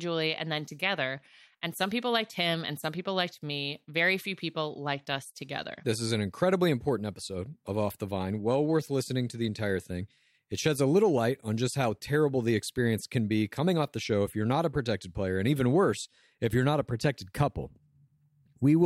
and then together, and some people liked him and some people liked me. Very few people liked us together. This is an incredibly important episode of Off the Vine, well worth listening to the entire thing. It sheds a little light on just how terrible the experience can be coming off the show if you're not a protected player, and even worse, if you're not a protected couple. We will